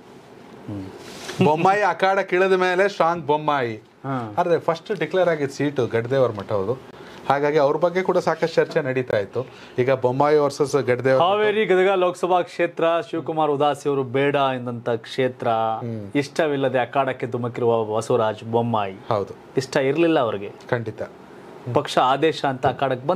ಬೊಮ್ಮಾಯಿ ಅಖಾಡ ಕೇಳಿದ ಮೇಲೆ ಸ್ಟ್ರಾಂಗ್ ಬೊಮ್ಮಾಯಿ ಆದರೆ ಫಸ್ಟ್ ಡಿಕ್ಲೇರ್ ಆಗಿದ್ದ ಸೀಟು ಗಡ್ದೇವರ ಮಠ ಹಾಗಾಗಿ ಅವ್ರ ಬಗ್ಗೆ ಕೂಡ ಸಾಕಷ್ಟು ಚರ್ಚೆ ನಡೀತಾ ಇತ್ತು ಈಗ ಬೊಮ್ಮಾಯಿ ವರ್ಸಸ್ ಗಡ್ದೇವ್ ಹಾವೇರಿ ಗದಗ ಲೋಕಸಭಾ ಕ್ಷೇತ್ರ ಶಿವಕುಮಾರ್ ಉದಾಸಿ ಅವರು ಬೇಡ ಎಂದಂತ ಕ್ಷೇತ್ರ ಇಷ್ಟವಿಲ್ಲದೆ ಅಖಾಡಕ್ಕೆ ಧುಮಕಿರುವ ಬಸವರಾಜ್ ಬೊಮ್ಮಾಯಿ ಹೌದು ಇಷ್ಟ ಇರಲಿಲ್ಲ ಅವರಿಗೆ ಖಂಡಿತ ಪಕ್ಷ ಆದೇಶ ಅಂತ ಅಖಾಡಕ್ಕೆ